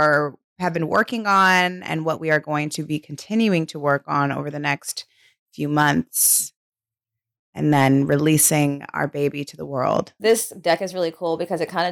are have been working on and what we are going to be continuing to work on over the next few months and then releasing our baby to the world. This deck is really cool because it kind of